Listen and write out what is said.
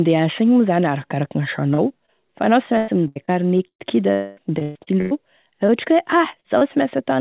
handeha hiasa moa zany anao arakaraky e asanao, fa anao sy mainsy minday carnet kidikidy da minday stylo, la ohatry ka hoe ha izao sy mainsy ataonao